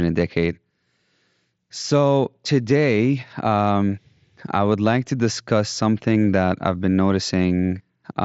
a decade. So today, um, I would like to discuss something that I've been noticing.